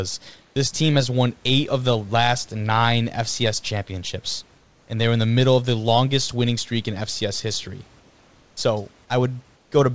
this team has won eight of the last nine FCS championships. And they're in the middle of the longest winning streak in FCS history. So I would go to